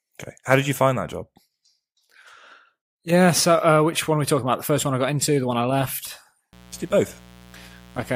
Okay. How did you find that job? Yeah, so uh, which one are we talking about? The first one I got into, the one I left. Let's do both. Okay,